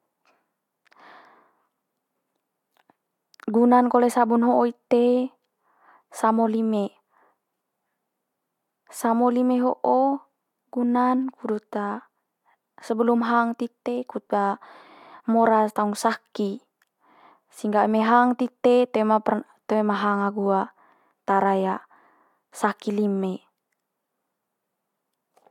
Guna'n kole sabun ho ite samo lime, samo lime ho'o guna'n kudut sebelum hang tite kut mora's taung saki. Sehingga eme hang tite toe ma toe ma hang agu tara saki lime.